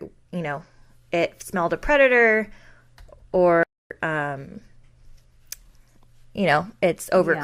you know it smelled a predator or um you know, it's